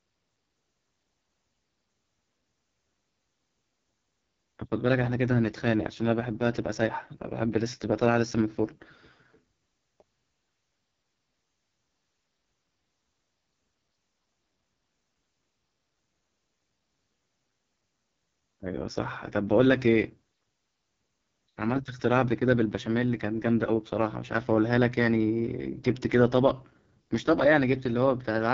خد بالك احنا كده هنتخانق عشان انا بحبها تبقى سايحة بحب لسه تبقى طالعة لسه من الفرن ايوه صح طب بقول لك ايه عملت اختراع قبل كده بالبشاميل اللي كانت جامدة قوي بصراحة مش عارف اقولها لك يعني جبت كده طبق مش طبق يعني جبت اللي هو بتاع